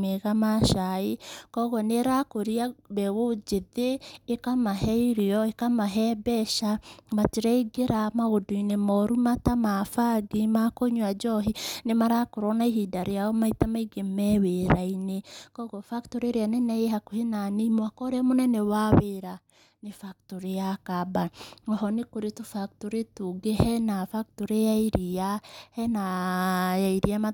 mega ma cai. Koguo nĩ ĩrakũia mbeũ njĩthĩ, ĩkamahe irio, ĩkamahe mbeca, matiraingĩra maũndu-inĩ moru ta ma bangi, ta ma kũnyua njohi. Nĩ marakorwo na ihinda rĩao maita maingĩ me wĩra-inĩ. Koguo factory ĩrĩa nene ĩ hakuhĩ naniĩ mwako ũrĩa mũnene wa wĩra nĩ factory ya Kambaa. O ho nĩ kũrĩ tũ factory tũngĩ, hena factory ya iria , hena ya iria